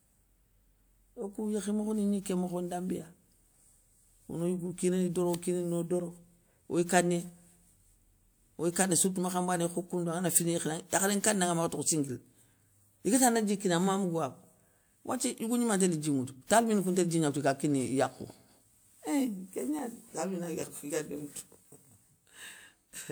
okou yékhi mokhoni gni kén mokho ndambéya, ono yigou kina ni doro o kinani no doro, oy kaniya, oy kana sourtou makhanbané, kho koundou angana fine yékhini, yakharé nkanaŋa maga tokho singuirini, iguéta na dji kiniya ama mouga ba, wathia yigou gnima ntélé dji ŋwoutou, talibou ni kou ntél dji gna woutou iga kini yakhounŋa, éiinn ké gnani dé talibouna yakhou iga dji nŋwooutou.